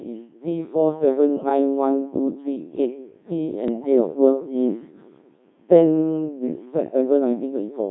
is T four seven nine one two three eight T and date of birth is ten September nineteen thirty four